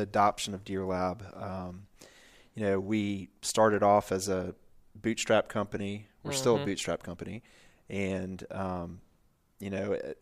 adoption of Deer Lab. Um, you know, we started off as a bootstrap company. We're mm-hmm. still a mm-hmm. bootstrap company, and um, you know,